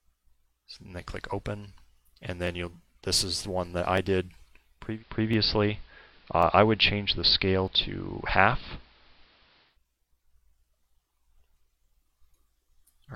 and then click open. And then you'll, this is the one that I did previously. Uh, I would change the scale to half. All